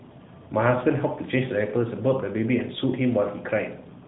my husband helped to change diapers burp the baby and soothe him what he cried